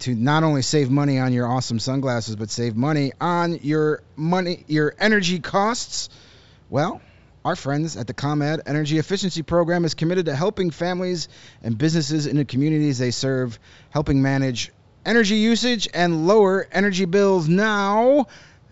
to not only save money on your awesome sunglasses, but save money on your money, your energy costs, well, our friends at the ComEd Energy Efficiency Program is committed to helping families and businesses in the communities they serve, helping manage energy usage and lower energy bills now